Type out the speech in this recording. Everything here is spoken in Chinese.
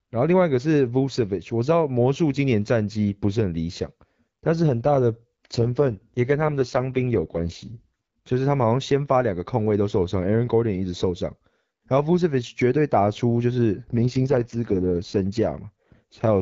然后另外一个是 Vucevic，我知道魔术今年战绩不是很理想，但是很大的成分也跟他们的伤兵有关系，就是他们好像先发两个空位都受伤，Aaron Gordon 一直受伤。然后 f o u c s v i c h 绝对打出就是明星赛资格的身价嘛，还有